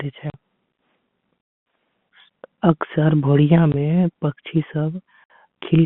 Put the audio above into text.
अक्सर। भोरिया में पक्षी चहचहाई